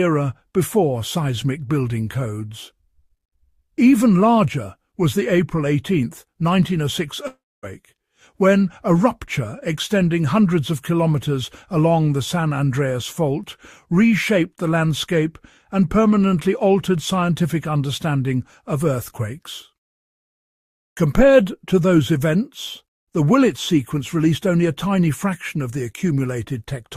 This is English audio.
era before seismic building codes. Even larger, was the April 18, 1906 earthquake, when a rupture extending hundreds of kilometres along the San Andreas Fault reshaped the landscape and permanently altered scientific understanding of earthquakes. Compared to those events, the Willits sequence released only a tiny fraction of the accumulated tectonic